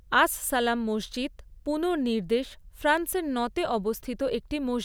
আস সালাম মসজিদ পুনর্নির্দেশ ফ্রান্সের নঁতে অবস্থিত একটি